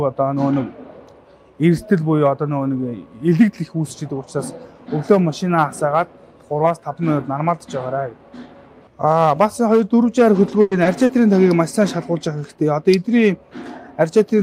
одоо нөгөө нэг эрсдэл буюу одоо нөгөө нэг илэгдэл их үүсчихэд учраас өглөө машинаа хасаагаад 3-аас 5 минут нармалдж байгаарай. Аа бас 2 460 хөдөлгөөр энэ арчатрийн тагийг маш сайн шалгуулж авах хэрэгтэй. Одоо эдний арчатрийн